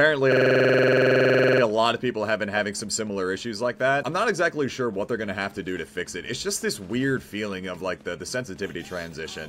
Apparently, a lot of people have been having some similar issues like that. I'm not exactly sure what they're going to have to do to fix it. It's just this weird feeling of like the, the sensitivity transition.